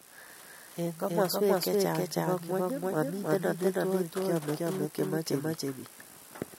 Eng komaswek chechang chebo ngony, mamiten amitwogik cheyamei tuguk chemache biik